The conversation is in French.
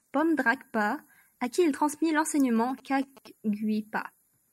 Pomdrakpa, a qui il transmit l’enseignement Kagyupa.